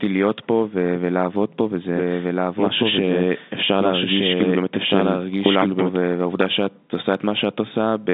להיות פה ו- ולעבוד פה, וזה משהו שאפשר להרגיש כאילו באמת אצל כולם פה, והעובדה שאת עושה את מה שאת עושה